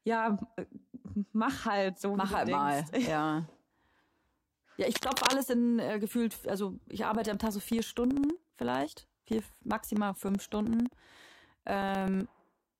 ja, äh, mach halt so. Mach halt mal, ja. Ja, ich stopfe alles in äh, gefühlt, also ich arbeite am Tag so vier Stunden vielleicht vier, maximal fünf Stunden. Ähm,